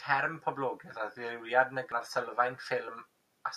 term poblogaidd ar ddirywiad negyddion ar sylfaen ffilm